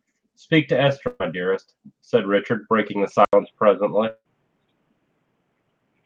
"Speak to Esther, my dearest," said Richard, breaking the silence presently.